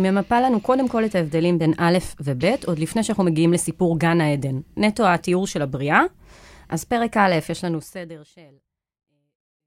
ממפה לנו קודם כל את ההבדלים בין א' וב', עוד לפני שאנחנו מגיעים לסיפור גן העדן. נטו התיאור של הבריאה. אז פרק א', יש לנו סדר של אה, אה,